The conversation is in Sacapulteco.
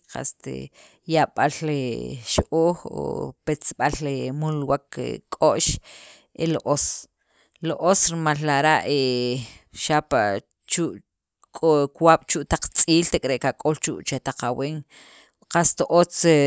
qas yab'al xo'ooj o petsib'al mulwek he k'o'x el os, li os rimal lara' he xapa' chu', kiwab' chu' taq tz'iil tek'ere' kak'ol chu' chetaq aweech qast otz